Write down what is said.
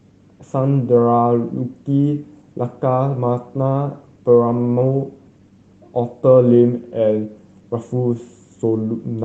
Sundarajulu Lakshmana Perumal Arthur Lim and Rufino Soliano